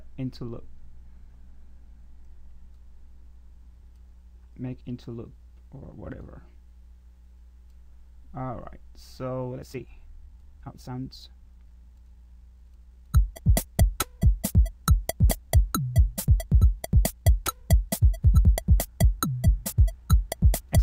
into loop make into loop or whatever alright so let's see how it sounds